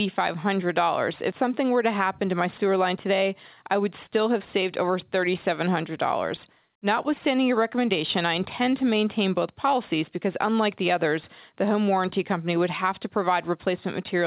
$8,500. If something were to happen to my sewer line today, I would still have saved over $3,700. Notwithstanding your recommendation, I intend to maintain both policies because, unlike the others, the home warranty company would have to provide replacement materials